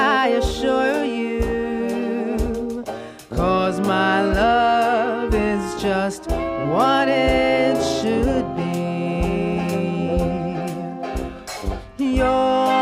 just what it should be. You're